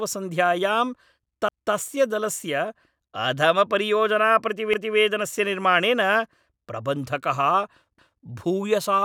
पूर्वसन्ध्यायां तस्य दलस्य अधमपरियोजनाप्रतिवेदनस्य निर्माणेन प्रबन्धकः भूयसा